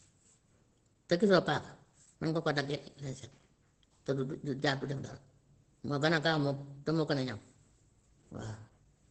te gisoo paaka mën nga koo daggee lañset te du su su jàdd du def dara moo gën a gaaw moo te moo gën a ñaw waa.